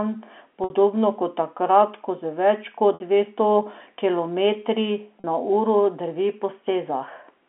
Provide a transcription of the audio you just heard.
podobno kot takrat, ko z več kot dvesto kilometri na uro drvi po stezah.